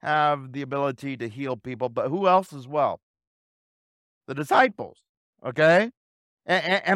have the ability to heal people, but who else as well? The disciples, okay? And, and